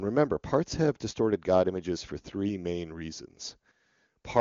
remember, parts have distorted God images for three main reasons.